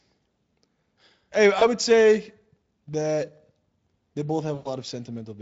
Hey, I would say that they both have lot of sentimental